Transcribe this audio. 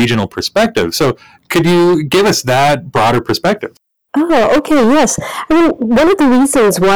regional perspective. So, could you give us that broader perspective? Oh, okay, yes. I mean, one of the reasons